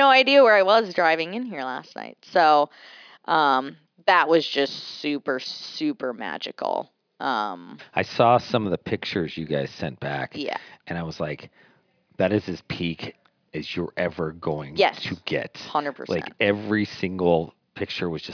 no idea where I was driving in here last night. So um, that was just super, super magical. Um, I saw some of the pictures you guys sent back. Yeah. And I was like, that is as peak as you're ever going yes, to get. 100%. Like every single picture was just